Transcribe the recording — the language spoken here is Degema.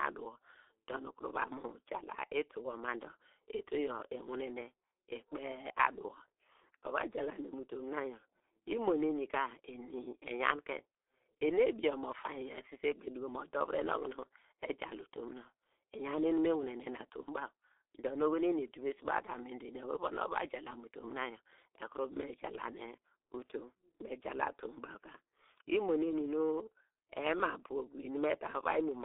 adu wor dor ukuru va mu jala ituwo ma dor itu yor inwinene ikpe adu wor, ova jalanem utom yor na yor imoneni ka eni eyan ken, eni ebie omo fainy eya sise kpe eduko mu odor vien okunu ejala utom nonw, inyan inu mi winene nu atomn baw do nu oho mi eni eduvese baw te amin dor evon ova jalam utom na yor ekuru von me jalane utomn, me jalane utomn baw ka, imo neni nu ema buw okuvey nu me ta mu uvia inum